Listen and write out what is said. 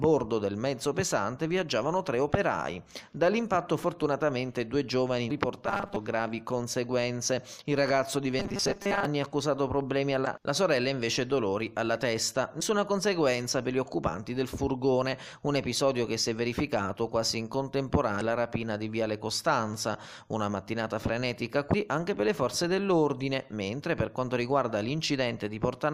bordo del mezzo pesante vi viaggiavano tre operai. Dall'impatto fortunatamente due giovani riportato gravi conseguenze. Il ragazzo di 27 anni ha accusato problemi alla la sorella invece dolori alla testa. Nessuna conseguenza per gli occupanti del furgone, un episodio che si è verificato quasi in contemporanea la rapina di Viale Costanza, una mattinata frenetica quindi anche per le forze dell'ordine, mentre per quanto riguarda l'incidente di Porta